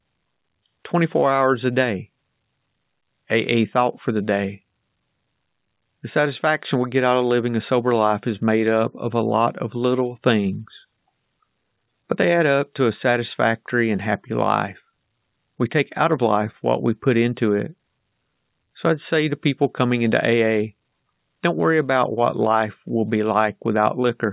24 hours a day. AA thought for the day. The satisfaction we get out of living a sober life is made up of a lot of little things, but they add up to a satisfactory and happy life. We take out of life what we put into it. So I'd say to people coming into AA, don't worry about what life will be like without liquor.